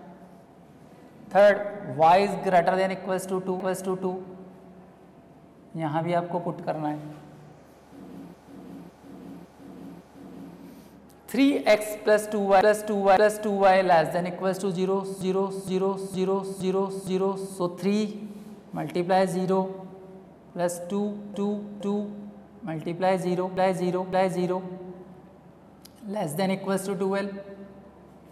third y is greater than equals to two यहाँ भी आपको पुट करना है three x plus two y less than equals to zero so three multiply zero plus two multiply zero less than equals to twelve